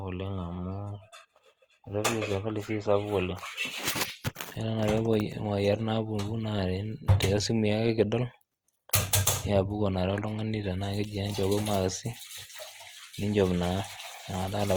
te simuii ake kidol nieakuku na oltungani tenaa keji enchom naa aa kadol